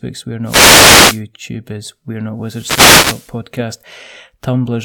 Facebook's We're Not Wizards. YouTube is We're Not Wizards Tabletop Podcast. Tumblr's